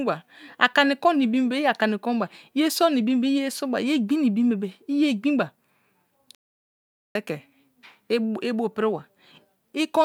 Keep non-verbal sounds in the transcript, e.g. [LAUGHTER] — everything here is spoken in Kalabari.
ba, akani kin na ibi bi i ani kin ba, ye sone ibi be iye soba ye gbim na ibi be iye gbin ba te te ibu [UNINTELLIGIBLE] pri wa [UNINTELLIGIBLE]